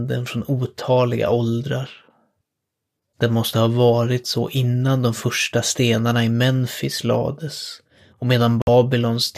från otaliga åldrar. Det måste ha varit så innan de första stenarna i Memphis lades och medan Babylons